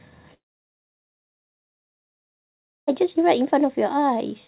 just right in front of your eyes